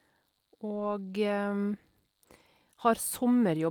Og har sommerjobb